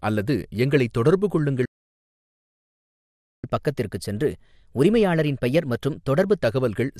அல்லது 'எங்களைத் தொடர்புகொள்ளுங்கள்' பக்கத்திற்குச் சென்று உரிமையாளரின் பெயர் மற்றும் தொடர்புத் தகவல்கள்